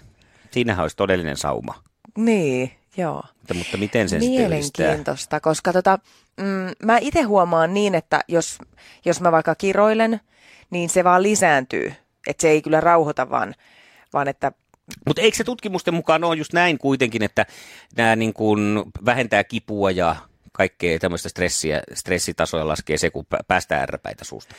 Siinähän olisi todellinen sauma. Niin, joo. Mutta, mutta miten sen Mielenkiintoista, sitten koska tota, mm, mä itse huomaan niin, että jos, jos mä vaikka kiroilen, niin se vaan lisääntyy. Että se ei kyllä rauhoita, vaan, vaan että mutta eikö se tutkimusten mukaan ole just näin kuitenkin, että nämä niin vähentää kipua ja kaikkea tämmöistä stressiä, stressitasoja laskee se, kun päästään ärräpäitä suusta.